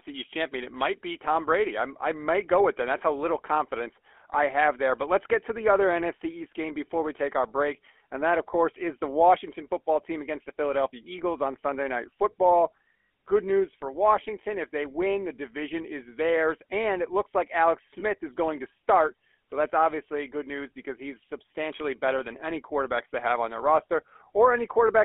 East champion, it might be Tom Brady. I'm, I might go with them. That's how little confidence I have there. But let's get to the other NFC East game before we take our break. And that, of course, is the Washington football team against the Philadelphia Eagles on Sunday Night Football. Good news for Washington. If they win, the division is theirs. And it looks like Alex Smith is going to start. So that's obviously good news because he's substantially better than any quarterbacks they have on their roster or any quarterbacks